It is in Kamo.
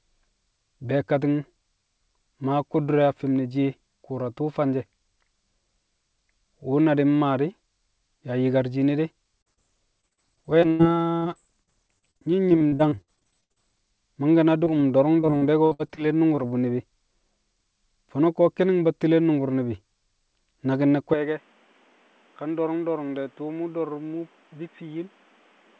be̱e̱kati̱ng maa ku̱ddu̱re̱ a fi̱m ne̱ shiye ku̱u̱ra tu̱u̱ fanje̱ wu̱ na di̱ mmaa di̱ yaa yi̱kar shiine de. We̱ na- nyi̱ nyi̱m dang mangkẹ na du̱ku̱m do̱ru̱ng do̱ru̱ng de̱ ko̱, battile nnu̱ngku̱r bu̱ ni̱bi̱, fo̱no̱ ko̱ ki̱ni̱ng battile nnu̱ngku̱r ni̱bi̱ naki̱n ne̱ kwe̱e̱ke̱ o̱, kaa do̱ru̱ng do̱ru̱ng de̱ tu̱u̱ mu̱ do̱ru̱ng bi̱ fii yim